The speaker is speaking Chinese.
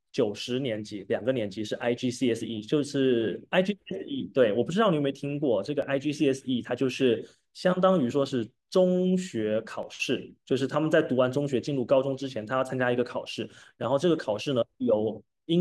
九十年级，两个年级是 IGCSE，就是 IGCSE。对，我不知道你有没有听过这个 IGCSE，它就是相当于说是中学考试，就是他们在读完中学进入高中之前，他要参加一个考试，然后这个考试呢由英